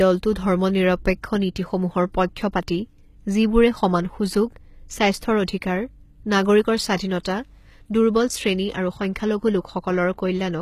দলটো ধৰ্মনিৰপেক্ষ নীতিসমূহৰ পক্ষপাতী যিবোৰে সমান সুযোগ, স্বাস্থ্যৰ অধিকাৰ, নাগৰিকৰ স্বাধীনতা, দুৰ্বল শ্ৰেণী আৰু সংখ্যালঘু লোকসকলৰ কল্যাণক